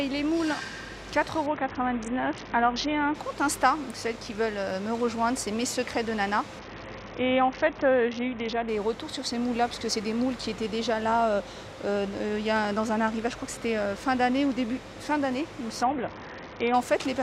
les moules, 4,99€. Alors j'ai un compte Insta, donc celles qui veulent euh, me rejoindre, c'est mes secrets de nana. Et en fait, euh, j'ai eu déjà des retours sur ces moules-là, parce que c'est des moules qui étaient déjà là dans un arrivage, je crois que c'était fin d'année ou début fin d'année, il me semble. Et en fait, les